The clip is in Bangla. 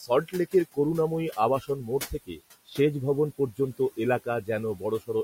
সল্টলেকের করুণাময়ী আবাসন মোড় থেকে সেচভবন পর্যন্ত এলাকা যেন বড়সড়